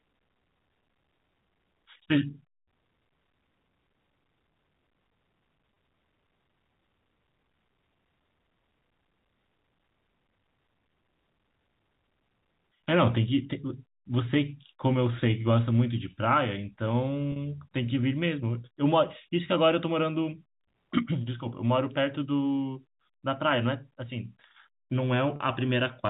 É, não, tem que. tem- você, como eu sei que gosta muito de praia, então tem que vir mesmo. Eu moro. Isso que agora eu tô morando. Desculpa, eu moro perto do, da praia, não é? Assim, não é a primeira